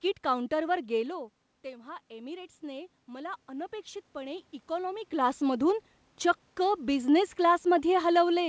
Ticket काऊंटरवर गेलो तेव्हा एमिरेट्सने मला अनपेक्षितपणे इकॉनॉमी क्लासमधून चक्क बिझनेस क्लासमध्ये हलवले!